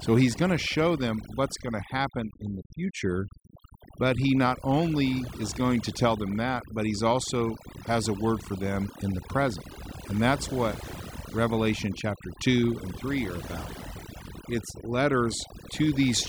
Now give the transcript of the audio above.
So he's going to show them what's going to happen in the future, but he not only is going to tell them that, but he's also has a word for them in the present. And that's what Revelation chapter 2 and 3 are about. It's letters to these